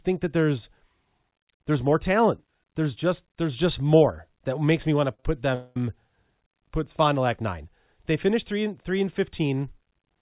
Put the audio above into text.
think that there's there's more talent there's just there's just more that makes me want to put them puts Fond du Lac nine. They finished three and three and fifteen